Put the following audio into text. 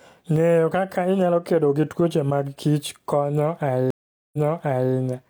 Ng'eyo kaka inyalo kedo gi tuoche mag kich konyo ahinya.